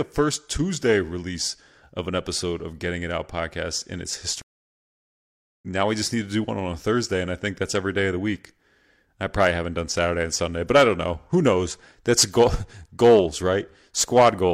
first Tuesday release of an episode of Getting It Out podcast in its history, Now we just need to do one on a Thursday, and I think that's every day of the week. I probably haven't done Saturday and Sunday, but I don't know. Who knows? That's go- goals, right? Squad